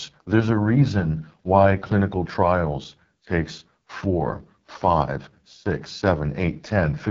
there's a reason why clinical trials takes four five, six, seven, eight, 10,